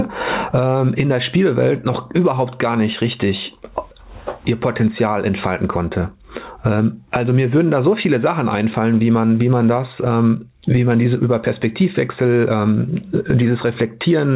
ähm, in der Spielwelt noch überhaupt gar nicht richtig ihr Potenzial entfalten konnte. Ähm, also mir würden da so viele Sachen einfallen, wie man, wie man das ähm, wie man diese über Perspektivwechsel, ähm, dieses Reflektieren